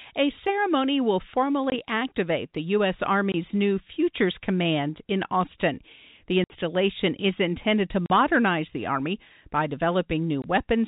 A ceremony will formally activate the U.S. Army's new Futures Command in Austin. The installation is intended to modernize the Army by developing new weapon